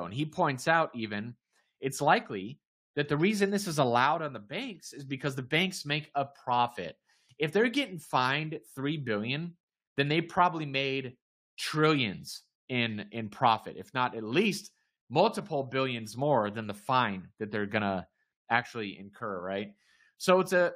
And he points out even it's likely that the reason this is allowed on the banks is because the banks make a profit. If they're getting fined 3 billion, then they probably made trillions in in profit, if not at least multiple billions more than the fine that they're gonna actually incur, right? So it's a